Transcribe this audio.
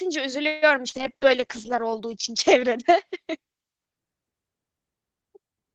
gidince üzülüyorum işte hep böyle kızlar olduğu için çevrede.